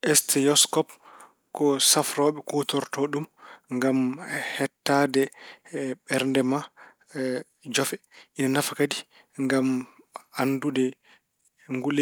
Steyoscop ko safrooɓe kuutorto ɗum ngam heɗtaade ɓernde ma e jofe. Ina nafa kadi ngam anndude nguleeki